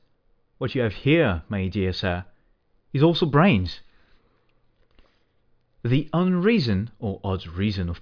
What you have here, my dear sir, is also brains. The unreason or odd reason of